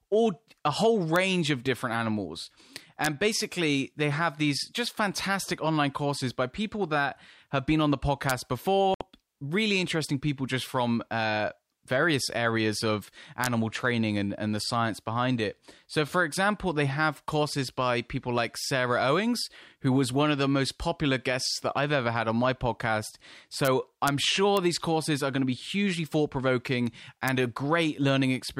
all a whole range of different animals. And basically, they have these just fantastic online courses by people that have been on the podcast before, really interesting people just from uh, various areas of animal training and, and the science behind it. So, for example, they have courses by people like Sarah Owings, who was one of the most popular guests that I've ever had on my podcast. So, I'm sure these courses are going to be hugely thought provoking and a great learning